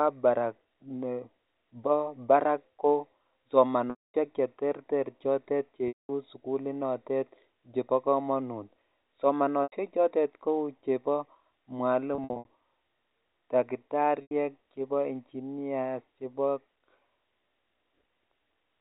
kabarak nebo barak ko somanoshek cheterter chotet cheibu sukulinotet chebo komonut somanoshek chotet kou chebo mwalimuek ,dakitaryek ,chebo ,inginias chbo